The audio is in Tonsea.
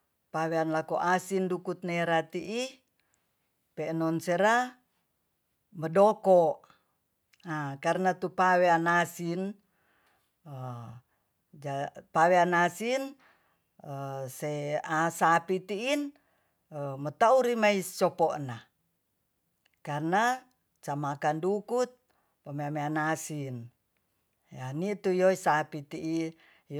- pe'non sera modoko a karna tu pawean nasin pawean nasin se a sapi tiin moauri karna jamakan dukut pemean-mean nasin hani tuyoy sapi tiin